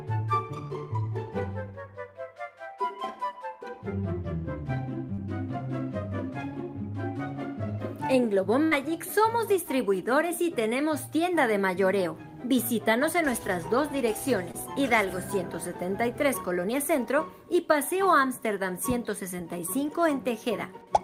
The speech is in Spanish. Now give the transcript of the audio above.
En Globo Magic somos distribuidores y tenemos tienda de mayoreo. Visítanos en nuestras dos direcciones, Hidalgo 173 Colonia Centro y Paseo Amsterdam 165 en Tejeda.